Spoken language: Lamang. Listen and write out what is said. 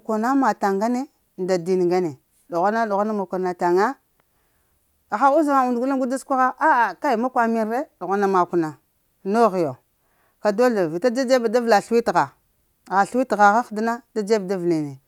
t'makina matan ŋgane nda din ŋgane, ɗughwana ɗughwana makona taŋa haha uzaŋa und guleŋ gu da səkwagha? Kan makwa menre ɗughwana makw na, nogh yo ka dozlo vita da dzebəɗ da vəka sləwitəgha haha sləwitəgha ahɗəna da dzeb da vəlini?